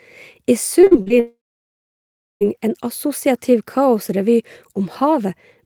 I sum blir en assosiativ kaosrevy om havet,